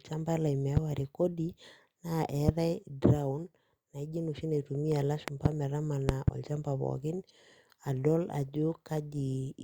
tolchampa lai meewa rekodi, naa eetae naijo enoshi naitumia ilashumpa metamana olchampa pookin adol ajo kaji